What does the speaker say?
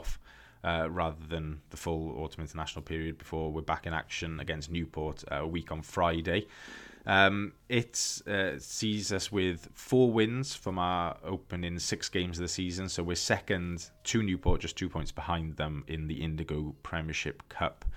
off. Uh, rather than the full autumn international period before we're back in action against Newport uh, a week on Friday. Um, it uh, sees us with four wins from our opening six games of the season, so we're second to Newport, just two points behind them in the Indigo Premiership Cup